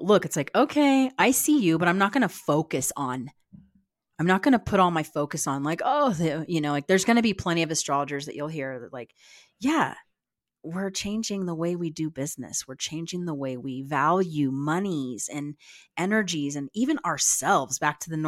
look it's like okay i see you but i'm not going to focus on i'm not going to put all my focus on like oh the, you know like there's going to be plenty of astrologers that you'll hear that like yeah we're changing the way we do business we're changing the way we value monies and energies and even ourselves back to the